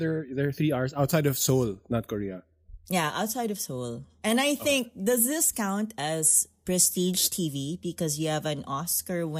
there there are three hours outside of Seoul, not Korea. Yeah, outside of Seoul. And I think does this count as prestige TV because you have an Oscar-winning